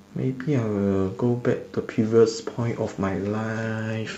maybe I will go back to previous point of my life